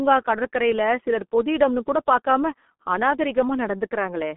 கடற்கரைல சிலர், பொதுஇடம்னு கூட பாக்காம, அநாகரிகமா நடந்துக்கறாங்களே...